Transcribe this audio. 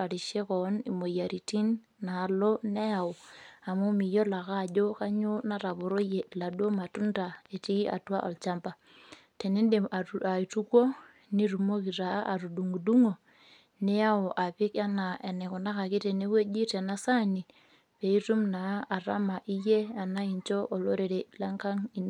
arishie kewon omoyiaritin nalobneyau amu miyiolo ake ajo kanyio nataporoyie laduo matunda etii atua olchamba, tenindim aitukuo ,nitumoki taa atudungdungo niyau apik anaa enikunakaki tenewueji tenasaani pitum naa atama iyie tana ishu incho olorere lenkang